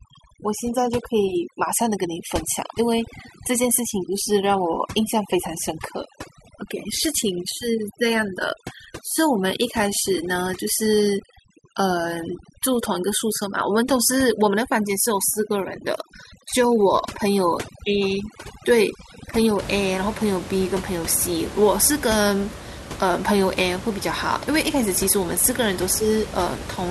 我现在就可以马上的跟你分享，因为这件事情就是让我印象非常深刻。OK，事情是这样的，是我们一开始呢，就是嗯、呃住同一个宿舍嘛，我们都是我们的房间是有四个人的，就我朋友 A。对，朋友 A，然后朋友 B 跟朋友 C，我是跟呃朋友 A 会比较好，因为一开始其实我们四个人都是呃同